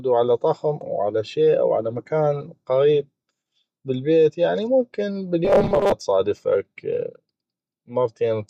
على طخم أو على شي أو على مكان قغيب بالبيت يعني ممكن باليوم مره تصادفك أو مرتين